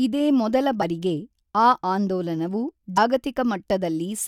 ಇದೇ ಮೊದಲ ಬಾರಿಗೆ ಆ ಆಂದೋಲನವು ಜಾಗತಿಕ ಮಟ್ಟದಲ್ಲಿ